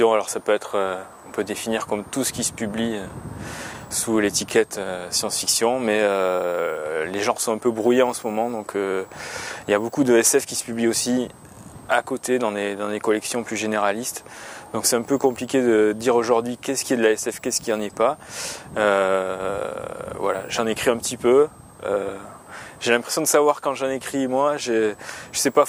alors ça peut être peut définir comme tout ce qui se publie euh, sous l'étiquette euh, science-fiction, mais euh, les genres sont un peu brouillés en ce moment, donc il y a beaucoup de SF qui se publie aussi à côté dans des, dans des collections plus généralistes. Donc c'est un peu compliqué de dire aujourd'hui qu'est-ce qui est de la SF, qu'est-ce qui en est pas. voilà, j'en écris un petit peu. J'ai l'impression de savoir quand j'en écris, moi. Je ne sais pas